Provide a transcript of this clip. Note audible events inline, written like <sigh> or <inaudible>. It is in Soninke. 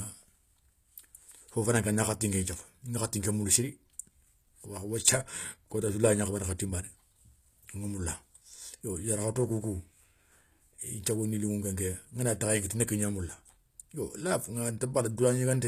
fo fana ké na khati léy ta ŋi khati moula siri, o wa wathia kotassou lay gnakhamana khati nbané, ŋa moula. Yo yarakhato koukou, nthiogo ndi liŋou nké ngana takhayé kitta na kégna moula, yo la fo gnana départ <hesitation> droit